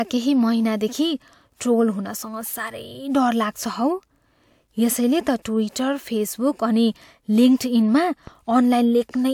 केही महिनादेखि ट्रोल हुनसँग साह्रै डर लाग्छ हौ। यसैले त ट्विटर, फेसबुक अनि लिङ्कडइनमा अनलाइन लेख्नै